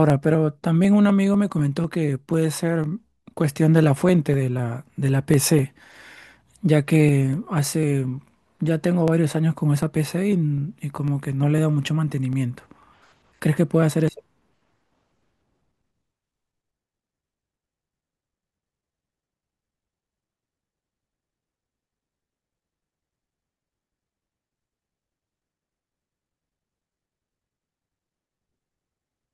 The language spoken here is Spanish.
ahora, pero también un amigo me comentó que puede ser cuestión de la fuente de la, de la PC, ya que hace, ya tengo varios años con esa PC y, n- y como que no le he dado mucho mantenimiento. ¿Crees que puede hacer eso?